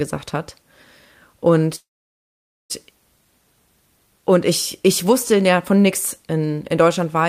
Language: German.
gesagt hat. Und, und ich, ich wusste ja von nichts. In, in Deutschland war